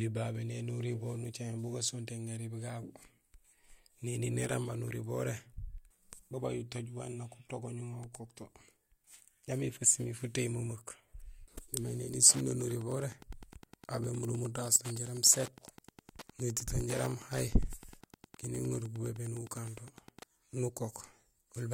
babé néni uriboor nucaméén bu gasontéén gariib gagu; néni néramba nuriboré, babaaj utooj waan nak utogooñ wo ukook to jambi fasimi futééy memeek; mais néni sundo nuriboré, aw bémundum utaas to jaraam sét, nutito jaraam hay, kinding uŋorul bubébéni ukan to nukook; oli